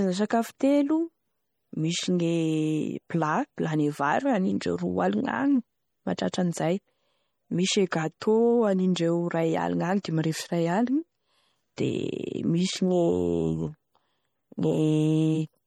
e sakafo telo, misy gne plat ne vary anindreo roa aligny agny efa tratran'izay, gne gâteau anindreo ray aligny, dimy arivo sy ray aligny agny, de misy gne